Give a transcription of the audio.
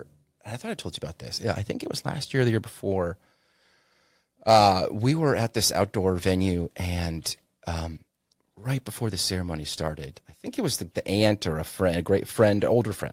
I thought I told you about this. Yeah, I think it was last year or the year before. Uh, we were at this outdoor venue, and um, right before the ceremony started, I think it was the, the aunt or a friend, a great friend, older friend.